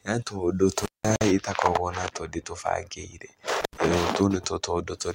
He tũũndũ itakoragwo natuo ndĩtũbangĩire, tũu nĩtuo tũũndũ tũrĩa